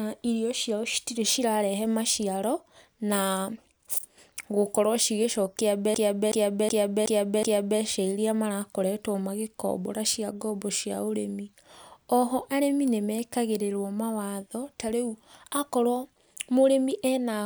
irio ciao citirĩ cirarehe maciaro, na gũkorwo cigĩcokia mbeca iria marakoretwo magĩkombora cia ngombo cia ũrĩmi. Oho arĩmi nĩ mekagĩrĩrwo mawatho ta rĩu akorwo mũrĩmi ena